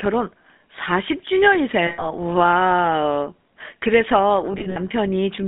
결혼 40주년이세요. 와우. 그래서 우리 남편이